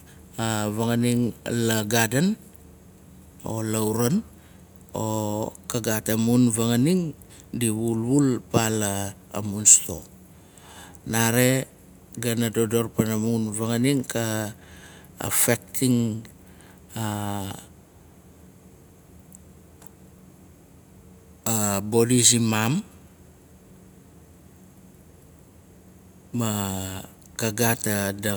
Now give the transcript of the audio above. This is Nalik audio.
fanganing la gaden o la uran. O ka gaat fanganing di wulwul apa la sto. Nare gana dodor wana mun fanganing ka affektim a bodi simaam. Ka gaat